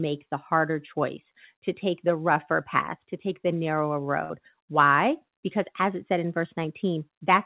make the harder choice, to take the rougher path, to take the narrower road. Why? Because as it said in verse 19, that's